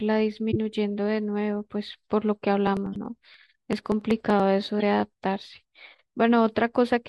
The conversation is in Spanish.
disminuyendo de nuevo, pues por lo que hablamos, ¿no? Es complicado eso de adaptarse. Bueno, otra cosa